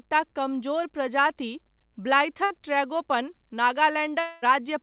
एकटा कमजोर प्रजाति, ब्लाइथक ट्रैगोपन, नागालैण्डक राज्य